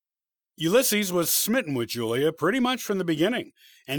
Ulysses was smitten with Julia pretty much from the beginning, and